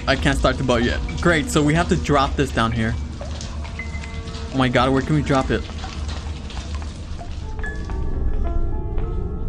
I can't start the boat yet. Great. So we have to drop this down here. Oh my god. Where can we drop it?